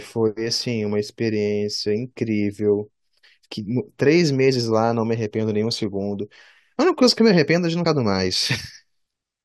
foi, assim, uma experiência incrível. Que, mo- três meses lá, não me arrependo nem um segundo. A única coisa que eu me arrependo é de não ficado mais.